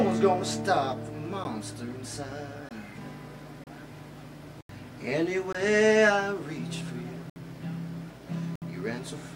one's gonna stop the monster inside anyway I reached for you you ran so far